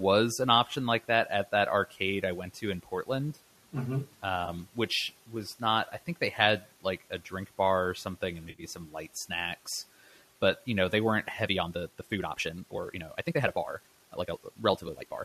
was an option like that at that arcade I went to in Portland, mm-hmm. um, which was not. I think they had like a drink bar or something, and maybe some light snacks, but you know they weren't heavy on the the food option, or you know I think they had a bar, uh, like a, a relatively light bar,